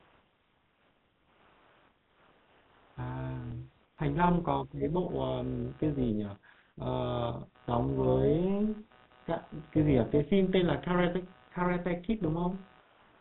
À, Thành Long có cái bộ um, cái gì nhỉ? Ờ, đóng với cả, cái gì ở cái phim tên là Karate, Karate Kid đúng không?